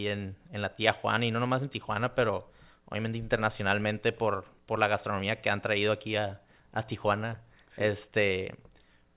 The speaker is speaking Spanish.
en, la tía Juana y no nomás en Tijuana, pero obviamente internacionalmente por, por la gastronomía que han traído aquí a, Tijuana. Este,